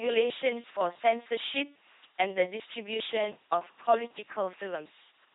regulations for censorship and the distribution of political films